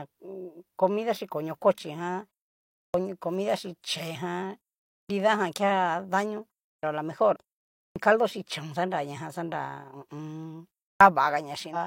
comida xhi koño cochí jan comi comida xhí chee jan, nridajan kea daño, pero alomejor iin caldo xhi chón xanra ñajan xanrá ho o on. kavagaña xhinna,